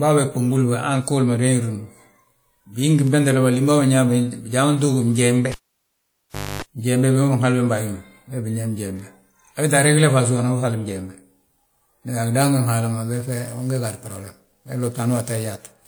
bàa bég bà nbúlig mo han gguul ma reŋir mo, bigí ngi bwentele bolla wi ma binyaa be, bijaa ma ntuug bi njende, njende bi ma binhali bembe a hi ma, bee binyaa njende., we weeti aregile bi asów anan bihali njende, we agi ndaangin Haala ma be, be unge gaadi bborobilem, we lobtaan wo tta yaat.